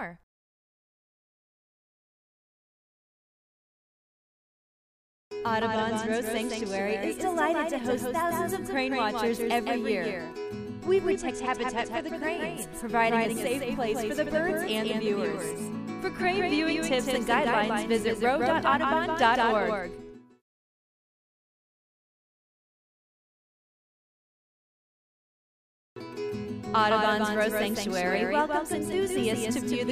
Audubon's Rowe Sanctuary is delighted to host thousands of crane watchers every year. We protect habitat for the cranes, providing a safe place for the birds and the viewers. For crane viewing tips and guidelines, visit rowe.audubon.org. Audubon's Rowe Sanctuary welcomes enthusiasts to view the